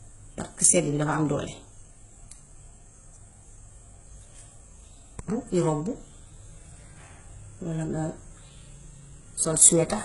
paska sedd bi dama am doole. Robbu walla nga sol sweeta.